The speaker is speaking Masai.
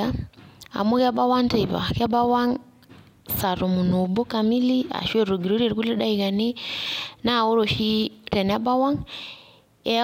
amu kebau ang teipa kebau ang saa tomon obo kamili ashu etogirotie irkuti daikani naa ore oshi tenebau ang